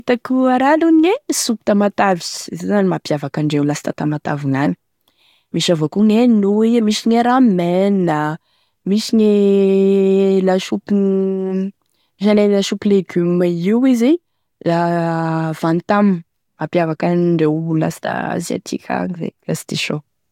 hitako a raha io e soupe Tamatave, zay e tena hitako mampiavaky andreo lasta Tamatave gn'agny misy avao koa gne nouilles, misy gne ramen, misy gne lasopy ne misy gne lasopy legioma io izy, van tam mampiavaka andreo lasta asiatique agny zay la tsy diso iaho.